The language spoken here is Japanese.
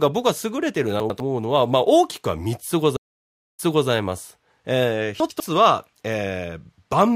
が僕は優れてるなと思うのは、まあ、大きくは3つございます。えー、一つは、えー、盤